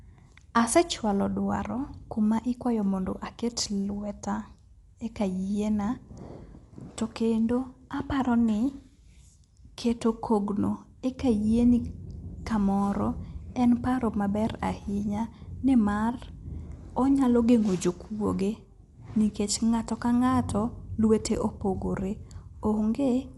Asechwalo dwaro kuma ikwayo mondo aket lweta eka yiena, to kendo aparoni keto kogno eka yieni kamoro en paro maber ahinya nimar onyalo geng'o jokuoge nikech ng'ato ka ng'ato, lwete opogore. Onge